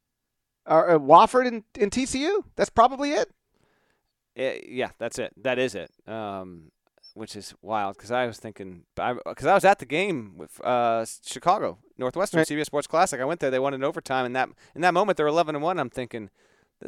are uh, Wofford and, and, TCU. That's probably it. Eh, yeah, that's it. That is it. Um, which is wild because I was thinking, because I, I, was at the game with uh, Chicago Northwestern right. CBS Sports Classic. I went there. They won in overtime, and that in that moment they're eleven and one. I'm thinking